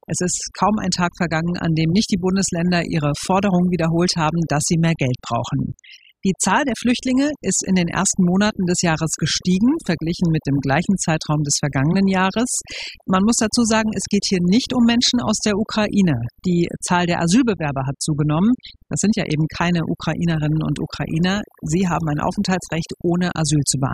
Es ist kaum ein Tag vergangen, an dem nicht die Bundesländer ihre Forderung wiederholt haben, dass sie mehr Geld brauchen. Die Zahl der Flüchtlinge ist in den ersten Monaten des Jahres gestiegen, verglichen mit dem gleichen Zeitraum des vergangenen Jahres. Man muss dazu sagen, es geht hier nicht um Menschen aus der Ukraine. Die Zahl der Asylbewerber hat zugenommen. Das sind ja eben keine Ukrainerinnen und Ukrainer. Sie haben ein Aufenthaltsrecht, ohne Asyl zu